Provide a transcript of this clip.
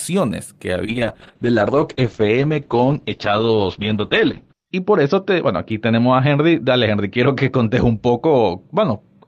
conexiones que había de la Rock FM con Echados Viendo Tele. Y por eso, te, bueno, aquí tenemos a Henry. Dale, Henry, quiero que contes un poco, bueno,